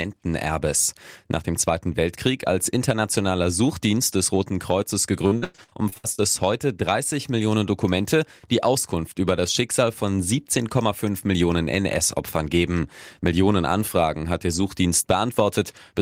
Nach dem Zweiten Weltkrieg als internationaler Suchdienst des Roten Kreuzes gegründet, umfasst es heute 30 Millionen Dokumente, die Auskunft über das Schicksal von 17,5 Millionen NS-Opfern geben. Millionen Anfragen hat der Suchdienst beantwortet.